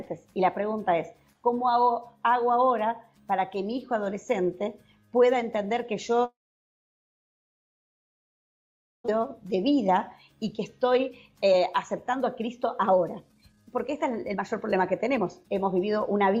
Y la pregunta es, ¿cómo hago, ahora para que mi hijo adolescente pueda entender que yo cambio de vida y que estoy eh, aceptando a Cristo ahora? Porque este es el mayor problema que tenemos. Hemos vivido una